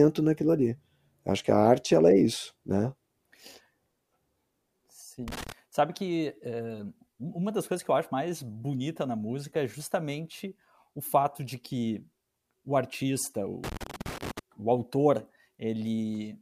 naquilo ali. Acho que a arte, ela é isso, né? Sim. Sabe que é, uma das coisas que eu acho mais bonita na música é justamente o fato de que o artista, o, o autor, ele